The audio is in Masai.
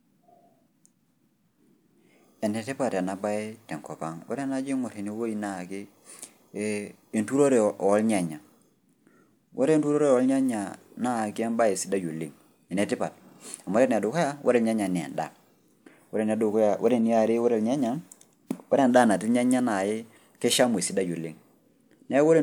Enetipat ena baye tenkopang' ore enajo aing'orr enewuei naake ee enturore oolnyanya. Ore enturore oolnyanya naa kembaye sidai oleng' enetipat, amu ore nedukuya ore ilnyanya neendaa. Ore nedukuya, ore eniare ore ilnyanya ore endaa natii ilnyanya nai keishami esidai oleng'. Neaku ore